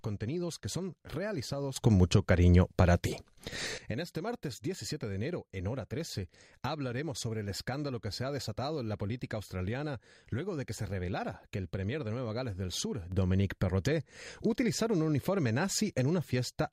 contenidos que son realizados con mucho cariño para en este martes 17 de enero, en hora 13, hablaremos sobre el escándalo que se ha desatado en la política australiana luego de que se revelara que el premier de Nueva Gales del Sur, Dominique Perroté, utilizaron un uniforme nazi en una fiesta